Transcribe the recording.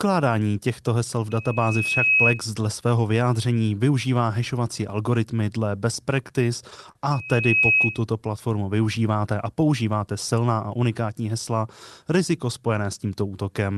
ukládání těchto hesel v databázi však Plex dle svého vyjádření využívá hešovací algoritmy dle best practice a tedy pokud tuto platformu využíváte a používáte silná a unikátní hesla, riziko spojené s tímto útokem